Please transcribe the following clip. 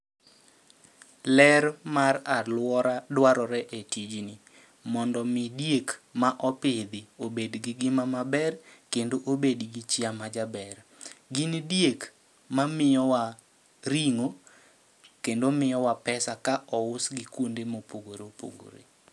Ler mar alwora dwarore e tijni, mondo mi diek ma opidhi obed gi ngima maber kendo obed gi chiya ma jaber. Gin diek ma miyowa ring'o kendo miyowa pesa ka ous gi kuonde mopogore opogore.